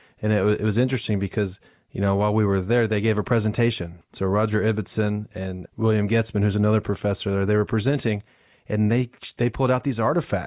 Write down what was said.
And it, w- it was interesting because, you know, while we were there, they gave a presentation. So Roger Ibbotson and William Goetzmann, who's another professor there, they were presenting and they they pulled out these artifacts.